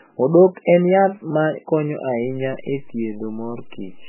Odok en yath ma konyo ahinya e thiedhomor kich